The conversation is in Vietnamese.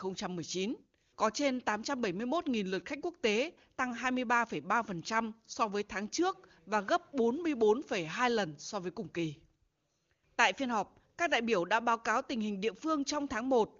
2019 có trên 871.000 lượt khách quốc tế, tăng 23,3% so với tháng trước và gấp 44,2 lần so với cùng kỳ. Tại phiên họp, các đại biểu đã báo cáo tình hình địa phương trong tháng 1